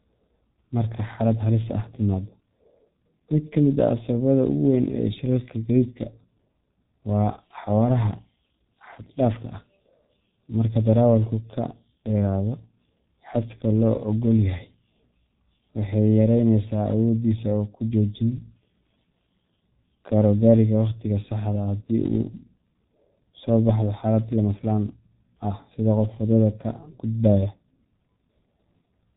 marka xaalad halis ah timaado. Mid ka mid ah sababaha ugu weyn ee shilalka gaadiidka waa xawaaraha xad dhaafka ah. Marka darawalku ka dheeraado xadka loo oggol yahay, waxay yareyneysaa awooddiisa uu ku joojin karo gaariga waqtiga saxda ah haddii ay soo baxdo xaalad lama filaan ah sida qof waddada ka gudbaya.